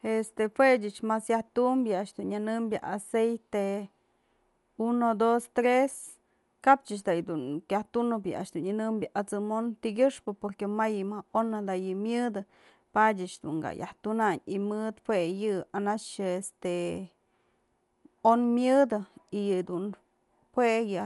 Este jue ¨]ech mas yaj tumbyë yë aceite uno dos tres, kap ëch da nuk yajtunëp ye a'ax dun nyënëmbyë at'sëm on, tykyëxpë porque may mëjk on da yë myëdë padyë ëch dun ka yaj tunanyë y mëd jue yë anaxë este on myëdë y yë dun jue, yë